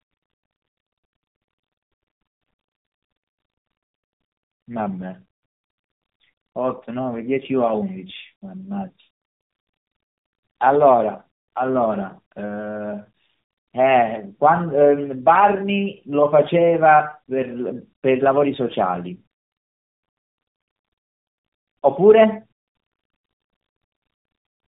Vabbè, 8, 9, 10 o a 11. Mannaggia. Allora, allora, eh, eh, quan- ehm, Barney lo faceva per, per lavori sociali. Oppure,